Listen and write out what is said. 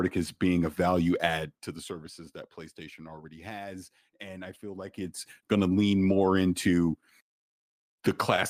Spartacus being a value add to the services that PlayStation already has. And I feel like it's going to lean more into the classic